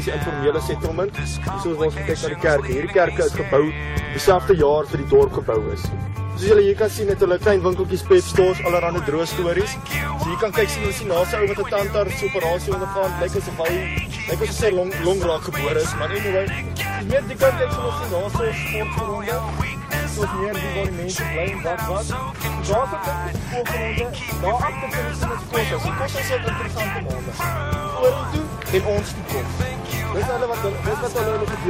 is 'n informele settlement. Dis soos ons kyk na die kerk. Hierdie kerk is gebou dieselfde jaar vir die dorp gebou is. Soos julle hier kan sien, het hulle klein winkeltjies, pet stores, allerlei droë stories. So jy kan kyk sien ons sien na sy ou met 'n tantar operasie ondergaan. Lyk asof hy lyk asof hy long long raak gebore is, maar anyway, de